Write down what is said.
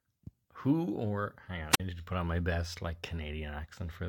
Who or hang on, I need to put on my best like Canadian accent for